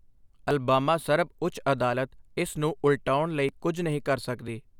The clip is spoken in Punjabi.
ਅਲਬਾਮਾ ਸਰਬ ਉੱਚ ਅਦਾਲਤ ਇਸ ਨੂੰ ਉਲਟਾਉਣ ਲਈ ਕੁਝ ਨਹੀਂ ਕਰ ਸਕਦੀ।